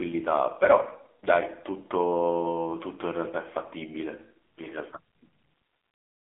tranquillità. Però, dai, tutto, tutto in realtà è fattibile. In realtà.